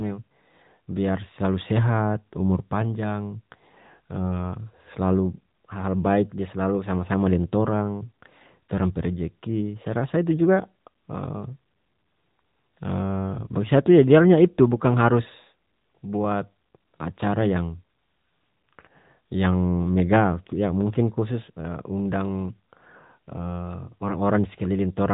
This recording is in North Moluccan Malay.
biar selalu sehat umur panjang selalu hal hal baik dia selalu sama sama deng torang torang pe rejeki saya rasa itu juga bagi saya itu idealnya itu bukang harus buat acara yang-yang megah yah mungkin khusus undang orang orang di sekeliling torang